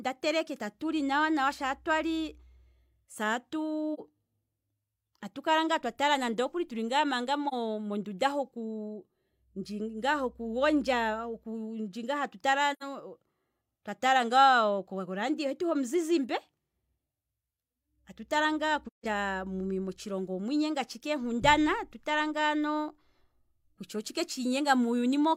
oku teleka tatu li nawa nawa, shaa twali satuu atukala ngaa twatala manga tuli mondunda hoku gondja, ndji ngaa hoku gondja, ndji nga hatu tala oradio hetu homu zizimbe, atu tala ngaa kutya motshilongo omwiinyenga tshike eenkundana, atu tala ngaano kutya otshike tshiinyenga muuyuni moka,